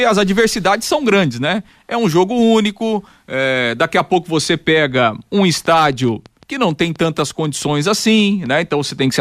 as adversidades são grandes, né? É um jogo único, é, daqui a pouco você pega um estádio que não tem tantas condições assim, né? Então você tem que se